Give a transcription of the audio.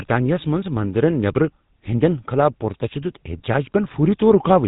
برطانیہس منٛز منٛدرن نیبر ہیٚنٛدین خلاف پرتشدد احتجاج پین فوری طور رکاوٕنۍ۔